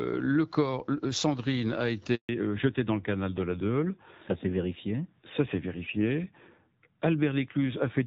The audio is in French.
corps, Sandrine a été jeté dans le canal de la Deule. Ça s'est vérifié Ça s'est vérifié. Albert Lécluse a fait